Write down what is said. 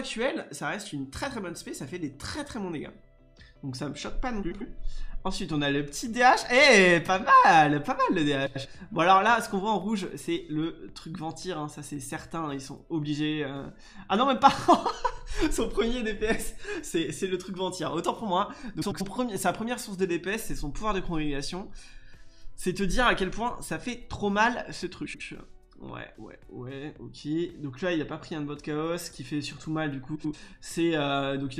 actuelle, ça reste une très très bonne spé, ça fait des très très bons dégâts. Donc ça me choque pas non plus. Ensuite, on a le petit DH. Eh, pas mal, pas mal le DH. Bon, alors là, ce qu'on voit en rouge, c'est le truc ventir. Hein, ça, c'est certain. Ils sont obligés. Euh. Ah non, même pas. son premier DPS, c'est le truc ventir. Autant pour moi. Donc, son premier, sa première source de DPS, c'est son pouvoir de congrégation. C'est te dire à quel point ça fait trop mal ce truc. Ouais, ouais, ouais, ok. Donc là, il n'a pas pris un bot chaos. Ce qui fait surtout mal, du coup, c'est. Euh, donc, il